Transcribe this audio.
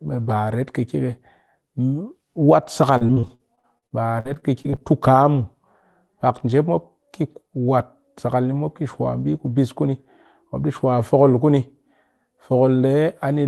ret ka ki suwa fokol kuni fokol nde ani